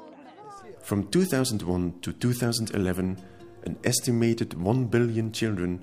From 2001 to 2011, an estimated 1 billion children